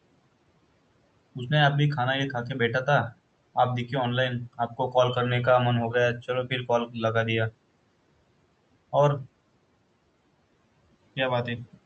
उसने अभी खाना ये खा के बैठा था आप दिखे ऑनलाइन आपको कॉल करने का मन हो गया चलो फिर कॉल लगा दिया और क्या बात है